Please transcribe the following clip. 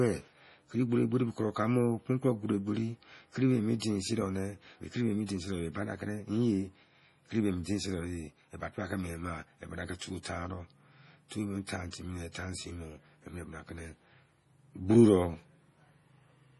dẹ kiri gboro kuro ka ma kun ko kiri me den sinne e kiri mẹ dẹn din nẹ ye eba tebra kẹ mien ma ekere tu taru tu me tan sin